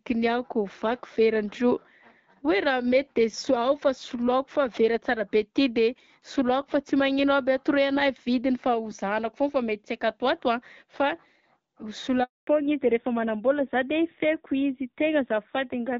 kiniako, vaky verandrio. Oe! Raha mety de so- ao fa soloàko fa vera tsara be ty de! Soloàko fa tsy magnino aby atoroy anahy vidiny fa hozahanako foa fa mety tsy akato ho ato a! Fa ho soloàko foagna izy de rehefa manambola za de hifaiko izy. Tegna azafady angahy